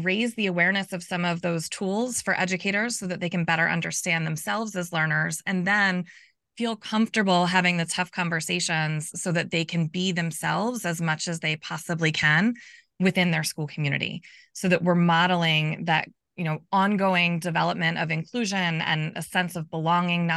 raise the awareness of some of those tools for educators so that they can better understand themselves as learners and then feel comfortable having the tough conversations so that they can be themselves as much as they possibly can within their school community so that we're modeling that you know ongoing development of inclusion and a sense of belonging not